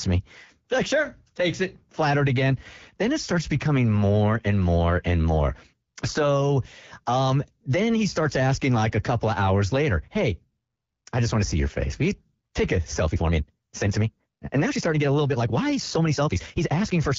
to me. Be like, sure, takes it, flattered again. Then it starts becoming more and more and more. So um, then he starts asking, like a couple of hours later, hey, I just want to see your face. Will you take a selfie for me and send it to me? And now she's starting to get a little bit like, why so many selfies? He's asking for so